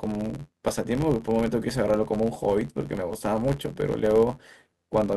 como un pasatiempo, porque por un momento quise agarrarlo como un hobby porque me gustaba mucho, pero luego cuando